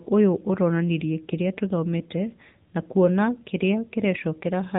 ũyũ ũronanirie kĩrĩa tũthomete na kuona kĩrĩa kĩrecokera